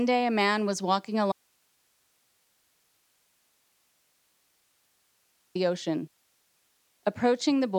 day, a man was walking along the ocean. Approaching the